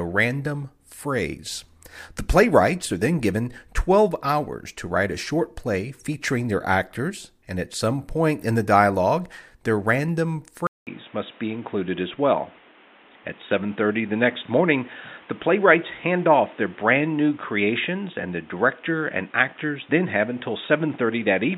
random phrase. The playwrights are then given 12 hours to write a short play featuring their actors, and at some point in the dialogue, their random phrase must be included as well. At 7:30 the next morning, the playwrights hand off their brand new creations and the director and actors then have until 7:30 that